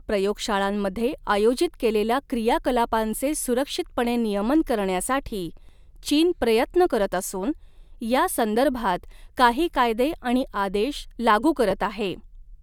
प्रयोगशाळांमध्ये आयोजित केलेल्या क्रियाकलापांचे सुरक्षितपणे नियमन करण्यासाठी चीन प्रयत्न करत असून या संदर्भात काही कायदे आणि आदेश लागू करत आहे.